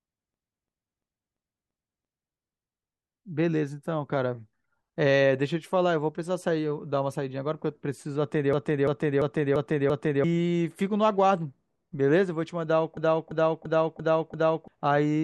Beleza, então, cara. É, deixa eu te falar, eu vou precisar sair, eu dar uma saidinha agora, porque eu preciso atender E fico no aguardo. Beleza? Eu vou te mandar, o- eu Aí